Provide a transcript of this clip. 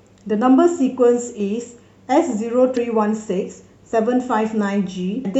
the number sequence is S zero three one six seven five nine G and